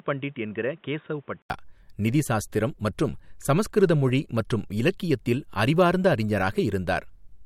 பண்டிட் என்கிற கேசவ் பட்டா, நிதிசாஸ்திரம் மற்றும் சமஸ்கிருத மொழி மற்றும் இலக்கியத்தில் அறிவார்ந்த அறிஞராக இருந்தார்.